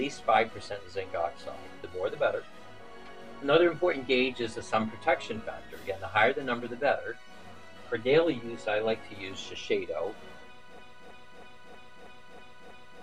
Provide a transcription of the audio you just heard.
least 5% zinc oxide. The more, the better. Another important gauge is the sun protection factor. Again, the higher the number, the better. For daily use, I like to use Shiseido